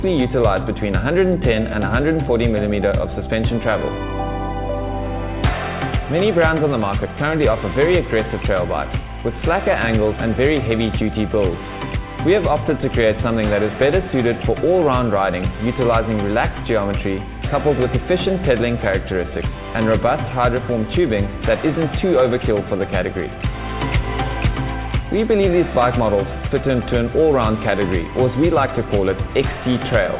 utilize between 110 and 140 mm of suspension travel. Many brands on the market currently offer very aggressive trail bikes, with slacker angles and very heavy duty builds. We have opted to create something that is better suited for all-round riding, utilizing relaxed geometry coupled with efficient pedaling characteristics and robust hydroform tubing that isn't too overkill for the category. We believe these bike models fit into an all-round category, or as we like to call it, XC Trail.